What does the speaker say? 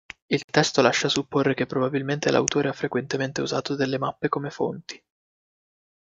Il testo lascia supporre che probabilmente l'autore ha frequentemente usato delle mappe come fonti.